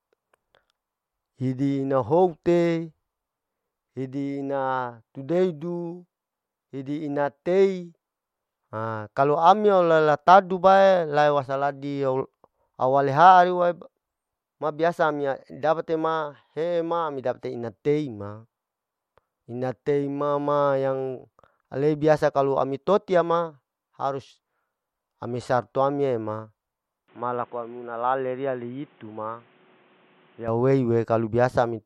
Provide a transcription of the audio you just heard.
hidi ina hou te, hidi ina tudei du, hidi ina tei, ha kalau ami awla latadu bae lae wasaladi au-au waleha ri'u, ma biasa ami dapate ma he'e ma ami dapat'e ina tei ma, ina tei ma ma yang alei biasa kalu ami totia ama, harus ami sarto ami ye ma, ma laku amuna lale ria leihitu ma yawei-wei kalu biasa ami